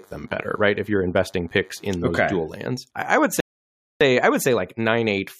them better, right? If you're investing picks in those okay. dual lands. I, would say I would say like nine, eight,